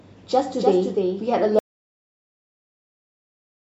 just today we had a lovely